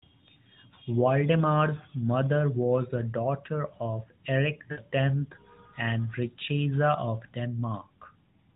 Valdemar's mother was a daughter of Eric the Tenth and Richeza of Denmark.